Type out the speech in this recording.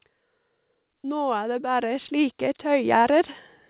Nå er det bare slike taugjerder.